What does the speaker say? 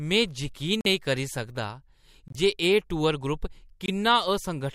में जकीन नेईं करी सकदा जे एह् टूर ग्रुप किन्ना असंगठत